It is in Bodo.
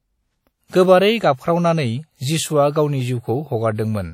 गोबारै गाबख्राव नानै, जिसुआ गावनि जिउखौ हगारदों मोन